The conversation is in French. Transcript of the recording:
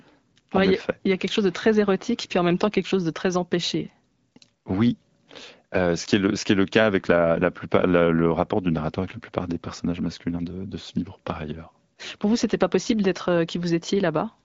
Il y, a quelque chose de très érotique, puis en même temps quelque chose de très empêché. Oui. Euh, ce, qui est le, ce qui est le cas avec la, plupart, le rapport du narrateur avec la plupart des personnages masculins de, ce livre, par ailleurs. Pour vous, c'était pas possible d'être euh, qui vous étiez là-bas